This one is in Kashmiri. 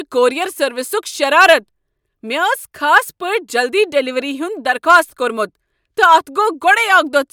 کوریر سٔروسُک شرارتھ۔ مےٚ ٲس خاص پٲٹھۍ جلدی ڈلیوری ہنٛد درخاست کورمُت، تہٕ اتھ گوٚو گۄڑے اکھ دۄہ